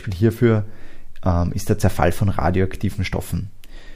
hierfür äh, ist der Zerfall von radioaktiven Stoffen.